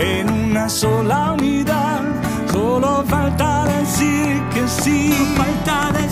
en una sola unidad, solo falta decir